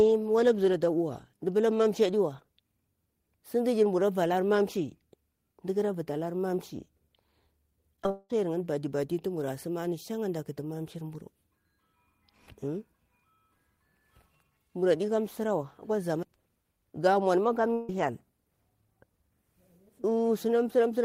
diya wala zinkyar ata uwa taƙi lfiya wa sinti jir mbura vular mamshi mda ƙara vutalar mamshi yinni su batti batti anta dasimya mamshir mburu mburu ade ka simrawa tuga simawa